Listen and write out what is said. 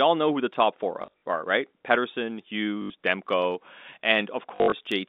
all know who the top four are, right? Pettersson, Hughes, Demko, and of course, JT